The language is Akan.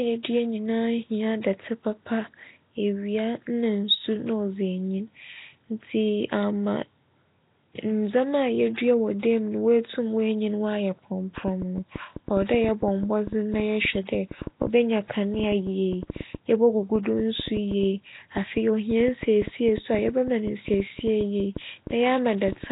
yedua nyinaaa hia dɛtse papa, ewia na nsu na ͻdze enyin ntsi ama ndzɛmba yedua wͻ dan mu etum enyin ayɛ prͻmprͻm no, ͻwͻ dɛ yɛbͻ mbͻdzen na yɛhwɛ dɛ obenya kanea yie, yebogugu do nsu yie, afei ohia nsiesie so a yɛbɛma no nsiesie yie na yɛama dɛtse